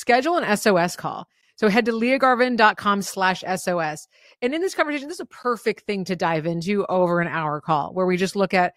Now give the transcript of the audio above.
Schedule an SOS call. So head to liagarvin.com slash SOS. And in this conversation, this is a perfect thing to dive into over an hour call where we just look at,